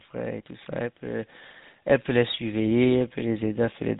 frères et tout ça, elle peut, elle peut les surveiller, elle peut les aider à faire les